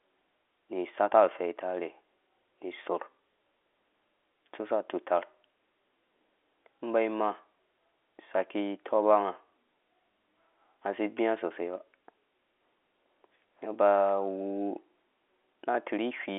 ni sata afɛha tsusa at atutarh mi ba imaa saki tɔba nga nga si bia sosei ba nga ba wu na tirhi whi